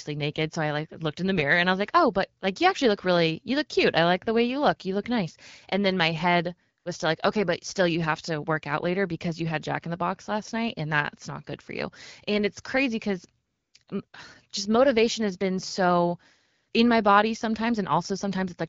naked. So I like looked in the mirror and I was like, oh, but like you actually look really, you look cute. I like the way you look. You look nice. And then my head was still like, okay, but still you have to work out later because you had Jack in the Box last night and that's not good for you. And it's crazy because just motivation has been so in my body sometimes and also sometimes it's like